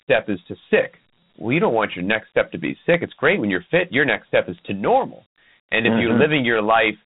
step is to sick. We you don't want your next step to be sick. It's great when you're fit. Your next step is to normal. And if mm-hmm. you're living your life